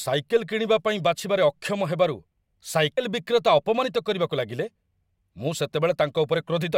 cycle କିଣିବା ପାଇଁ ବାଛିବାରେ ଅକ୍ଷମ ହେବାରୁ ସାଇକେଲ ବିକ୍ରେତା ଅପମାନନିତ କରିବାକୁ ଲାଗିଲେ, ମୁଁ ସେତେବେଳେ ତାଙ୍କ ଉପରେ କ୍ରୋଧିତ